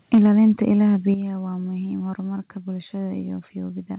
Ilaalinta ilaha biyaha waa muhiim horumarka bulshada iyo fayoobida.